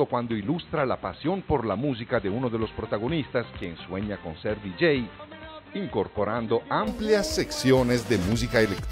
cuando ilustra la pasión por la música de uno de los protagonistas, quien sueña con ser DJ, incorporando amplias secciones de música